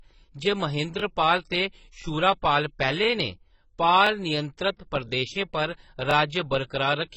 जे महेन्द्रपाल ते शूरापाल पैह्‌ले ने पाल नियंत्रत प्रदेशें पर राज्य बरकरार